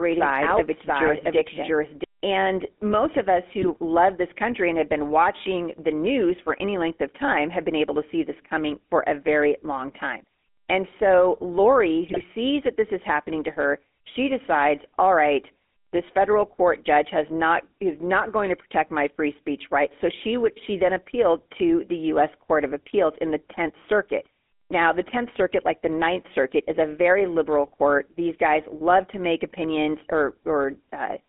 outside of its jurisdiction. And most of us who love this country and have been watching the news for any length of time have been able to see this coming for a very long time. And so Lori, who sees that this is happening to her, she decides, all right, this federal court judge has not is not going to protect my free speech rights. So she would she then appealed to the U.S. Court of Appeals in the Tenth Circuit. Now, the Tenth Circuit, like the Ninth Circuit, is a very liberal court. These guys love to make opinions or or uh,